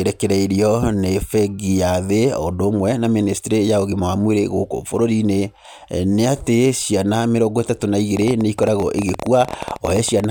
ĩrekereirio nĩ bengi ya thĩ o ũndũ ũmwe na ministry ya ũgima wa mwĩrĩ gũkũ bũrũri-inĩ, nĩatĩ ciana mĩrongo ĩtatũ na igĩrĩ nĩ ikoragwo igĩkua he ciana